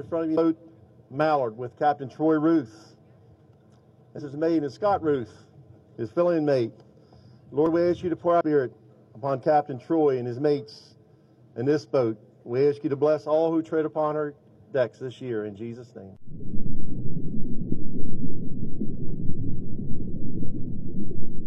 front of you boat Mallard with Captain Troy Ruth. is mate, and Scott Ruth is filling mate. Lord, we ask you to pour spirit upon Captain Troy and his mates in this boat. We ask you to bless all who tread upon her decks this year in Jesus' name.